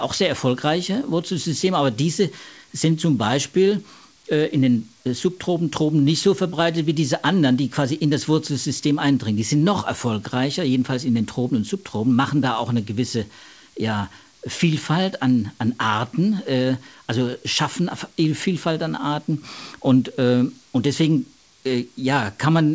auch sehr erfolgreiche Wurzelsysteme, aber diese sind zum Beispiel äh, in den äh, Subtropen, Tropen nicht so verbreitet wie diese anderen, die quasi in das Wurzelsystem eindringen. Die sind noch erfolgreicher, jedenfalls in den Tropen und Subtropen, machen da auch eine gewisse ja, Vielfalt an, an Arten, äh, also schaffen Vielfalt an Arten. Und, äh, und deswegen äh, ja, kann man